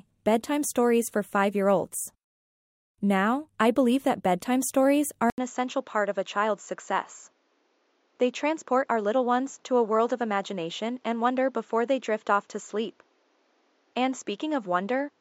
bedtime stories for five year olds. Now, I believe that bedtime stories are an essential part of a child's success. They transport our little ones to a world of imagination and wonder before they drift off to sleep. And speaking of wonder,